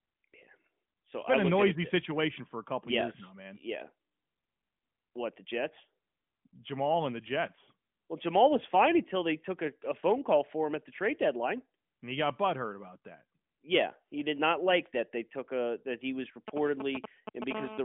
Man. So it's been I a noisy situation for a couple yes, years now, man. Yeah. What the Jets? Jamal and the Jets. Well, Jamal was fine until they took a, a phone call for him at the trade deadline, and he got butthurt about that. Yeah, he did not like that they took a that he was reportedly and because the